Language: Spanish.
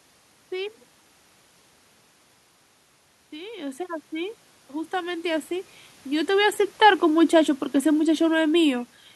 Sí, Sí, o sea, sí, justamente así. Yo te voy a aceptar con muchacho porque ese muchacho no es mío.